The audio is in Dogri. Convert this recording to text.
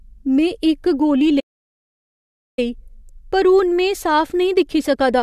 में इक गोली लेई, पर हून में साफ नेईं दिक्खी सका दा